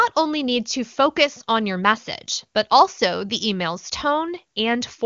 only need to focus on your message, but also the email's tone and